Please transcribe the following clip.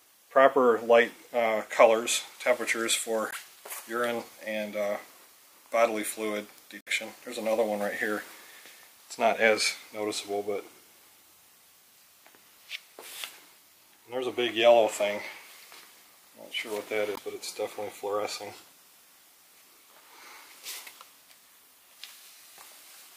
proper light uh, colors, temperatures for urine and uh, bodily fluid detection. There's another one right here. It's not as noticeable, but There's a big yellow thing. Not sure what that is, but it's definitely fluorescing.